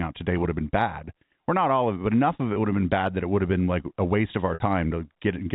out today would have been bad or not all of it, but enough of it would have been bad that it would have been like a waste of our time to get